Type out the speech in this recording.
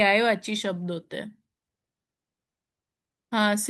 पर्यायवाची शब्द होते हैं हाँ